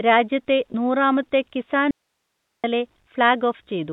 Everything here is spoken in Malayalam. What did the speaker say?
രാജ്യത്തെ നൂറാമത്തെ കിസാന് ഇന്നലെ ഫളാഗ് ഓഫ് ചെയ്തു.